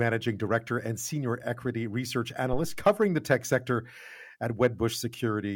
managing director and senior equity research analyst covering the tech sector at Wedbush Securities